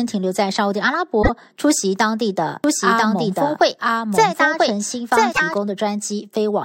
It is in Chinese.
停留在沙地阿拉伯，出席当地的。阿盟峰会再搭乘新方提供的专机飞往